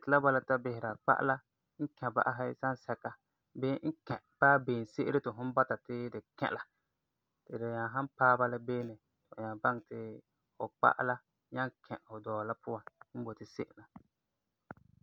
iti la bala ta bisera kpa'a la n kɛ ba'asɛ san sɛka bii e kɛ paɛ ben se'ere ti fu bɔta ti di kɛ la, ti di san paɛ bala beene ti fu nyaa baŋɛ ti fu kpa'a la nyaŋɛ kɛ fu dɔɔ la puan fum n boti se'em.